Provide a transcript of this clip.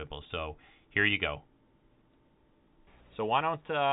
So here you go. So why don't uh,